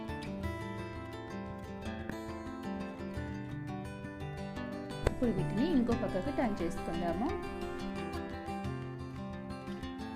ఇప్పుడు వీటిని ఇంకో పక్కకు టర్న్ చేసుకుందాము